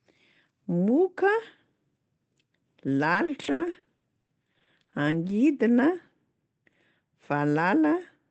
moka, lalitra, angidina, valala,